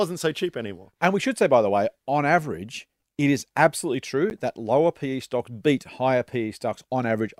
wasn't so cheap anymore. And we should say, by the way, on average, it is absolutely true that lower PE stocks beat higher PE stocks on average